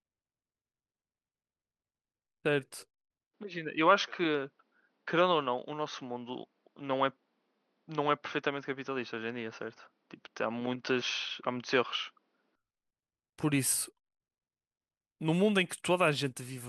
certo. Imagina, eu acho que, querendo ou não, o nosso mundo não é, não é perfeitamente capitalista hoje em dia, certo? Tipo, há muitas, há muitos erros. Por isso, no mundo em que toda a gente vive